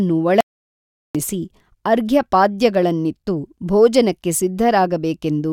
ಒಳಗೆ ಅಹ್ವಾನಿಸಿ ಅರ್ಘ್ಯಪಾದ್ಯಗಳನ್ನಿತ್ತು ಭೋಜನಕ್ಕೆ ಸಿದ್ಧರಾಗ ಬೇಕೆಂದು